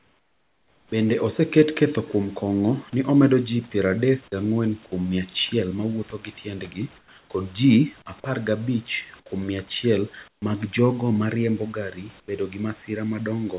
Bende, oseketi ketho kuom kongo ni omedo ma ji piero adek gi ang'wen kuom mia achiel ma wuotho ​​gi tiendgi kod ji apar gi abich kuom mia achiel mag jogo ma riembo gari bedo gi masira madongo